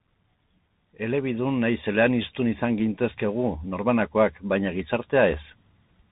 Elebidun nahiz eleaniztun izan gintezke gu, norbanakoak, baina gizartea, ez.